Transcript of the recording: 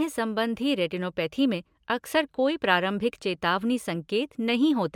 संबंधी रेटिनोपैथी में अक्सर कोई प्रारंभिक चेतावनी संकेत नहीं होते